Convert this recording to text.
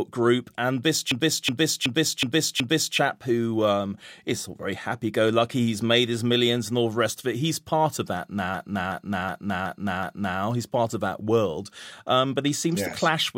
group, and this chap who um, is very happy-go-lucky, he's made his millions and all the rest of it. He's part of that now. He's part of that world, um, but he seems yes. to clash